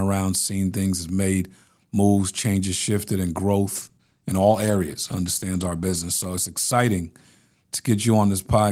around, seen things, has made moves, changes, shifted, and growth in all areas, understands our business. So it's exciting to get you on this